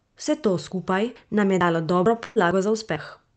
Vse to skupaj nam je dalo dobro podlago za uspeh.